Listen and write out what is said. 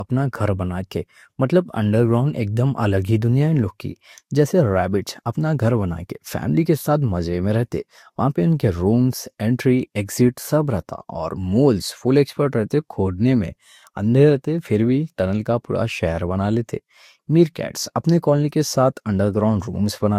اپنا گھر بنا کے، مطلب انڈرگرانڈ، ایک دم الگ ہی دنیا ان لوگ کی۔ جیسے ریبٹ اپنا گھر بنا کے فیملی کے ساتھ مزے میں رہتے؛ وہاں پہ ان کے رومز، انٹری، ایگزٹ سب رہتا۔ اور مولز فل ایکسپرٹ رہتے کھودنے میں؛ اندھے رہتے پھر بھی ٹنل کا پورا شہر بنا لیتے۔ میرکیٹس اپنی کالونی کے ساتھ انڈرگرانڈ رومز